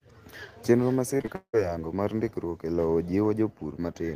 Chenro ma sirkal oyango mar ndikruok e lowo jiwo jopur matindo.